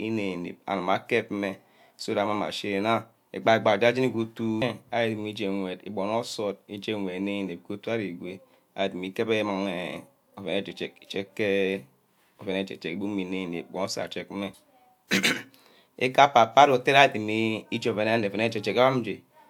ineh-nep mma kep meh so that amang meh ashi nen, gbeneh ibai-bia mmeh jeni ajeni ke otu enwe arigume ijeh ngwed, ibonor nsort ujeg meh inep-inep ke utu ari gwe ari kemeh ikep amoneh ousen eje-jeg ke ouen eje. Je inep-inep abonor nsort ajeg mrh ika-ka papayour adimi iche oueneh eje-jeg enwe